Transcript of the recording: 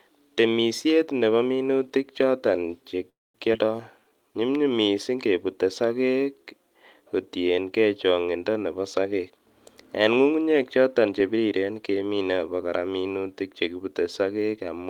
Temishet nebo minutik choton chekioldo nyumnyum misink kebute sokek kotiengee chongindo nebo sokek en ngungunyek choton chebiriren kemine abokora minutik choton chekibute sokek ii amun